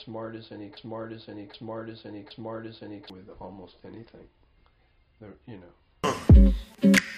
with almost anything. you know.